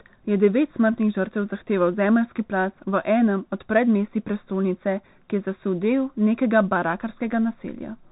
je devet smrtnih žrtev zahteval zemeljski plaz v enem od predmestij prestolnice, ki je zasul del nekega barakarskega naselja.